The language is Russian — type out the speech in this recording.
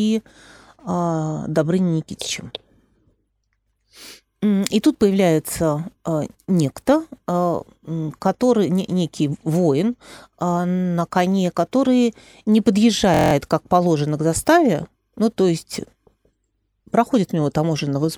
и а, Добрыней Никитичем. И тут появляется э, некто, э, который, некий воин, а, на коне, который не подъезжает, как положено, к заставе, ну, то есть проходит мимо таможенного